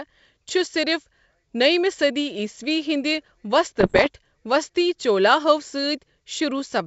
چھُ صرف نٔوِمہِ صٔدی عیٖسوی ہندِ وسطہٕ پٮ۪ٹھٕہٕ وسطی چولاہو سٕتۍ شروع